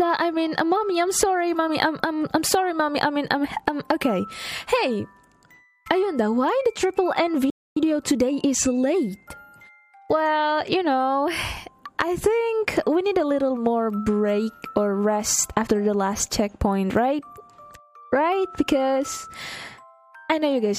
I mean, uh, mommy. I'm sorry, mommy. I'm, I'm, I'm sorry, mommy. I mean, I'm, I'm um, okay. Hey, Ayunda. Uh, why the triple N video today is late? Well, you know, I think we need a little more break or rest after the last checkpoint, right? right? Because I know you guys